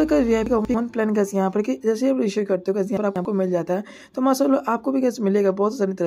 अगर V I P का one plan gas यहाँ पर कि जैसे आप रिश्यू करते हो कैसे यहाँ पर आपको मिल जाता है तो माशा आपको भी कैसे मिलेगा बहुत सारी तरह